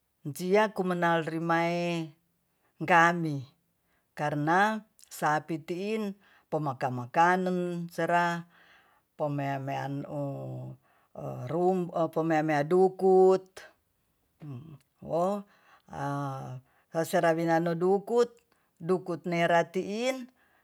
jia komunal rimae gami karna sapi tiin pa makan-makanan sera pe meya-meya dukut wo a seraminano dukut dukut nera tiin